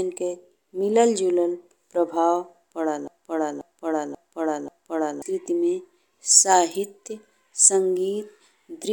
के मिलल जुलल प्रभाव पड़े ला। संस्कृति में साहित्य, संगीत,